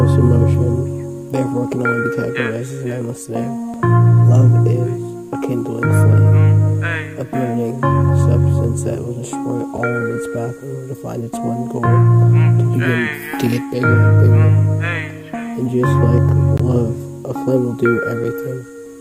emotion, therefore can only be characterized as an endless name. Love is a kindling flame, a burning substance that will destroy all of its path in order to find its one goal to begin to get bigger and bigger. And just like love, a flame will do everything